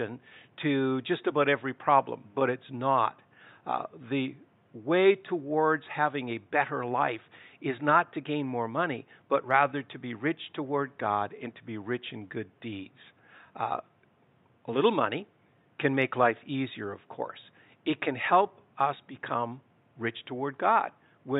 to just about every problem, but it's not uh, the way towards having a better life is not to gain more money, but rather to be rich toward God and to be rich in good deeds. Uh, a little money can make life easier, of course. It can help us become rich toward God when